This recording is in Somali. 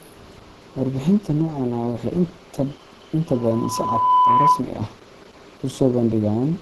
Warbaahinta noocan ah waxay inta badan si cad oo rasmi ah u soo bandhigaan